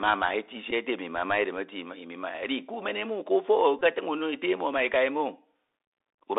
mmama. isi ete imo imema edem ete imena. edi kumen e mio uka ufọk ukatin uno ete emo ma eka emo. ubak